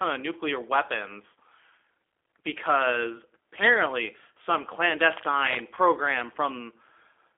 ton of nuclear weapons because apparently some clandestine program from